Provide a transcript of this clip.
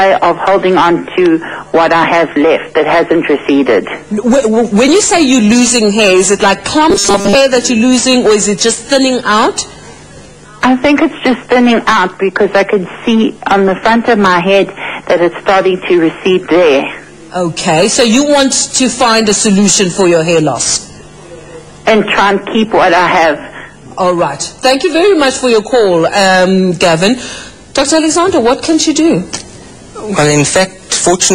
of holding on to what I have left that hasn't receded. When you say you're losing hair, is it like clumps of hair that you're losing, or is it just thinning out? I think it's just thinning out because I can see on the front of my head that it's starting to recede there. Okay, so you want to find a solution for your hair loss? And try and keep what I have. All right. Thank you very much for your call, um, Gavin. Dr. Alexander, what can she do? Well, in fact, fortunately,